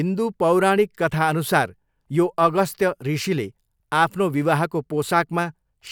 हिन्दु पौराणिक कथाअनुसार यो अगस्त्य ऋषिले आफ्नो विवाहको पोसाकमा